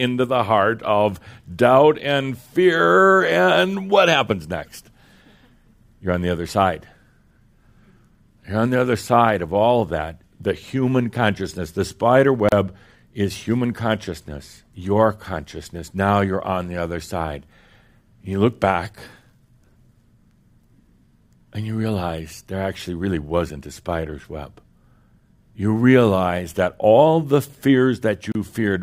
into the heart of doubt and fear and what happens next. You're on the other side. And on the other side of all of that, the human consciousness, the spider web is human consciousness, your consciousness. Now you're on the other side. You look back and you realize there actually really wasn't a spider's web. You realize that all the fears that you feared